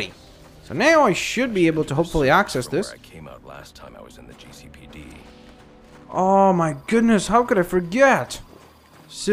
So now I should be able to hopefully access this. I came out last time I was in the GCPD. Oh my goodness, how could I forget? Silly